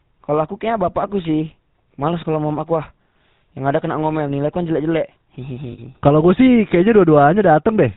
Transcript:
Kalau aku kayaknya bapak aku sih. Males kalau mama aku ah. Yang ada kena ngomel, nilai kan jelek-jelek. Kalau gue sih kayaknya dua-duanya dateng deh